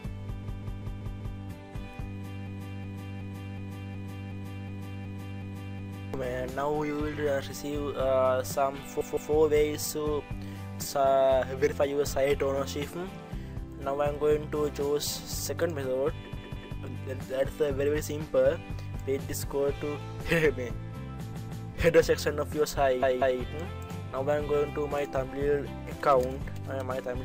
now you will uh, receive uh, some four ways to verify your site ownership now I'm going to choose second method that's uh, very very simple page go to header section of your site now I'm going to my Tumblr account my Tumblr